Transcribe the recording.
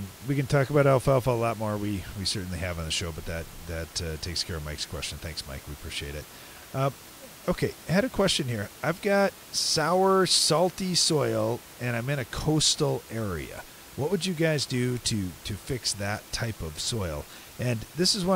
can we can talk about alfalfa a lot more. We we certainly have on the show, but that that uh, takes care of Mike's question. Thanks, Mike. We appreciate it. Uh, Okay, I had a question here. I've got sour, salty soil, and I'm in a coastal area. What would you guys do to to fix that type of soil? And this is one